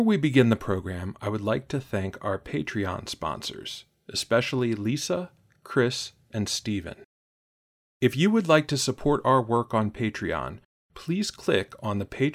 we begin the program, I would like to thank our Patreon sponsors especially Lisa, Chris, and Stephen. If you would like to support our work on Patreon, please click on the